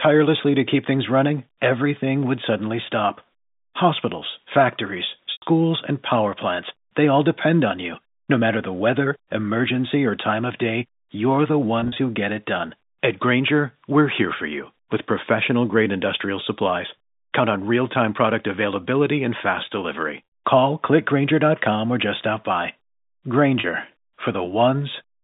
tirelessly to keep things running, everything would suddenly stop. Hospitals, factories, schools, and power plants, they all depend on you. No matter the weather, emergency, or time of day, you're the ones who get it done. At Grainger, we're here for you with professional grade industrial supplies. Count on real time product availability and fast delivery. Call clickgranger.com or just stop by. Grainger for the ones